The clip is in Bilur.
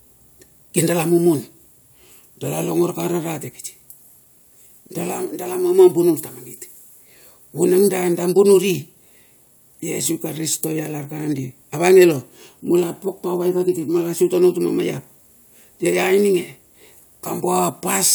kirkir dala, mumun dala longor ka rarate kiti, dala mama bunur ta mangit. Vunang da bunuri iesu karisto ia lar ka ava ngelo, mula puak pa ovaika kiti, mula sut ono tuma maiap. Iai ninge? Kamba pas